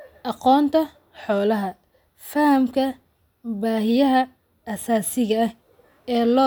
agoonta xoolaha, fahamka bahiyaha asaasiga aah ee